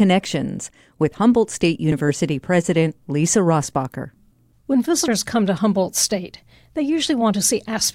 Connections with Humboldt State University President Lisa Rossbacher. When visitors come to Humboldt State, they usually want to see aspects